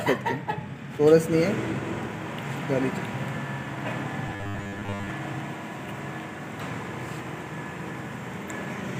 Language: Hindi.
चौरस नहीं है गाड़ी तो।,